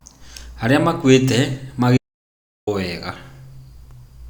Arĩa makuĩte magĩrĩirũo wega.